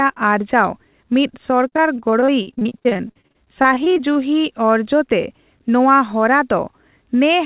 ᱟᱨᱡᱟᱣ ᱢᱤᱫ ᱥᱚᱠᱟᱨ ᱜᱚᱲᱚᱤᱪ ᱢᱤᱫᱴᱟᱝ ᱥᱟᱹᱦᱤ ᱡᱩᱦᱤ ᱚᱨᱡᱚᱛᱮ ᱱᱚᱣᱟ ᱦᱚᱨᱟ ᱫᱚ ᱱᱮ